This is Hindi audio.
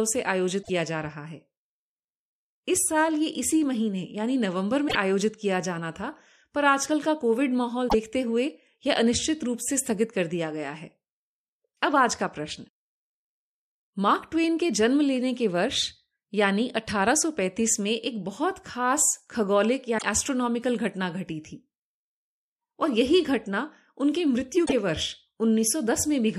से आयोजित किया जा रहा है इस साल ये इसी महीने यानी नवंबर में आयोजित किया जाना था पर आजकल का कोविड माहौल देखते हुए यह अनिश्चित रूप से स्थगित कर दिया गया है अब आज का प्रश्न मार्क ट्वेन के जन्म लेने के वर्ष यानी 1835 में एक बहुत खास खगोलिक यानी एस्ट्रोनॉमिकल घटना घटी थी और यही घटना उनके मृत्यु के वर्ष 1910 में भी